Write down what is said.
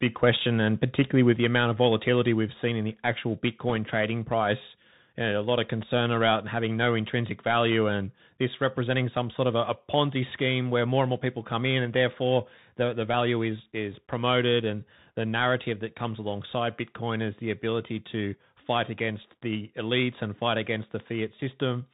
big question, and particularly with the amount of volatility we've seen in the actual Bitcoin trading price, you eh, know, a lot of concern around having no intrinsic value, and this representing some sort of a, a, Ponzi scheme where more and more people come in, and therefore the the value is is promoted, and the narrative that comes alongside Bitcoin is the ability to fight against the elites and fight against the fiat system.